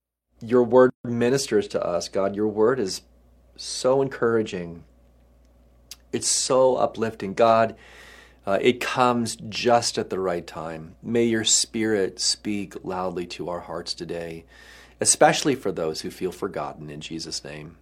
your word ministers to us, God. Your word is so encouraging. It's so uplifting. God, uh, it comes just at the right time. May your spirit speak loudly to our hearts today, especially for those who feel forgotten. In Jesus' name,